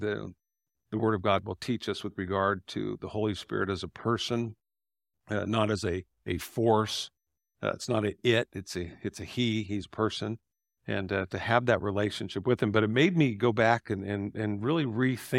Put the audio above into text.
the, the Word of God will teach us with regard to the Holy Spirit as a person, uh, not as a, a force. Uh, it's not an it, it's a, it's a he, he's person. And uh, to have that relationship with him. But it made me go back and, and, and really rethink,